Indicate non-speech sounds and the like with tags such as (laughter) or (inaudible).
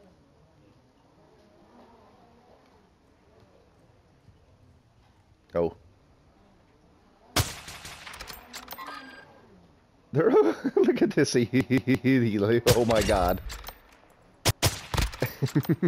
Oh. They're, (laughs) look at this Oh my god.